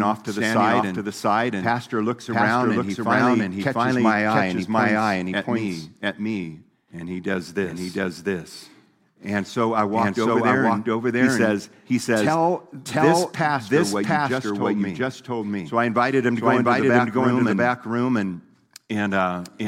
I'm standing off to the side, and pastor looks around and he finally catches my eye and he points at me and he does this. And so I walked over there and he says, Tell this pastor what you just told me. So I invited him to go into the back room and,